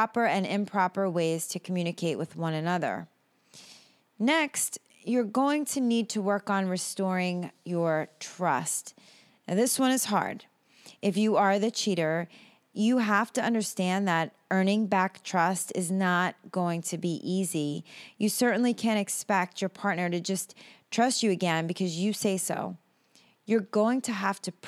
proper and improper ways to communicate with one another. Next, you're going to need to work on restoring your trust. Now, this one is hard. If you are the cheater, you have to understand that earning back trust is not going to be easy. You certainly can't expect your partner to just trust you again because you say so you're going to have to